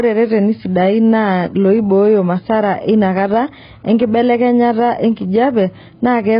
ore reteni sidain naa loibooyo masara einakata enkibelekenyat enkijiepe naa keeku